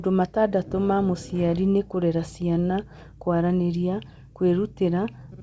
matandatũ ma mũciari nĩ kũrera ciana, kwaranĩria, kwĩrutĩra,